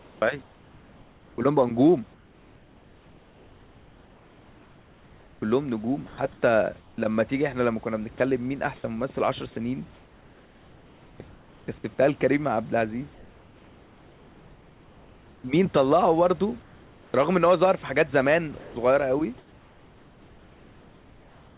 طبيعية كلهم بقى نجوم كلهم نجوم حتى لما تيجي احنا لما كنا بنتكلم مين أحسن ممثل عشر سنين كسبتها لكريم عبد العزيز مين طلعه برضه رغم ان هو ظهر في حاجات زمان صغيره قوي